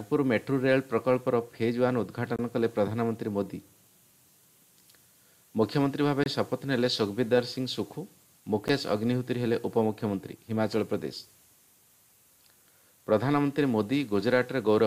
Nagpur metro ରେଳ ପ୍ରକଳ୍ପର phase one ଉଦ୍ଘାଟନ କଲେ ପ୍ରଧାନମନ୍ତ୍ରୀ ମୋଦି ମୁଖ୍ୟମନ୍ତ୍ରୀ ଭାବେ ଶପଥ ନେଲେ ସୁଖବିନ୍ଦର ସିଂ ସୁଖୁ ମୁକେଶ ଅଗ୍ନିହୋତ୍ରୀ ହେଲେ ଉପମୁଖ୍ୟମନ୍ତ୍ରୀ ହିମାଚଳ ପ୍ରଦେଶ ପ୍ରଧାନମନ୍ତ୍ରୀ ମୋଦି ଗୁଜରାଟରେ ଗୌରବ